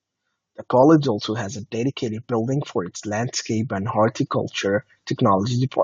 The college also has a dedicated building for its Landscape and Horticulture Technology